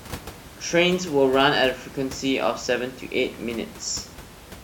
trains will run at a frequency of seven to eight minutes